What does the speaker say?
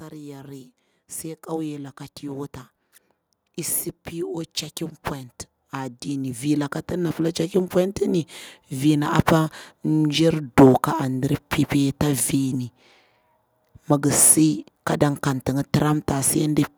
yare, sai kauye laka ti wuta, isi pi akwa checking point a dina vilaka tin dana pila checking point ni, vin apa mjir doka andir pipi, ita vini, mi ngirsi kada kan tingi tiramta, sai